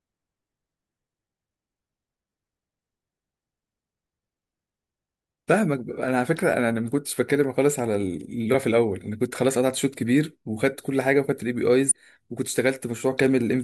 فاهمك ب- انا على فكره انا أنا ما كنتش بتكلم خالص على اللغه في الاول انا كنت خلاص قطعت شوط كبير وخدت كل حاجه وخدت الاي بي ايز وكنت اشتغلت مشروع كامل الام